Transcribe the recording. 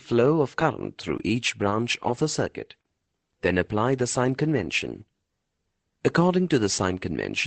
flow of current through each branch of the circuit. Then apply the sign convention. According to the sign convention,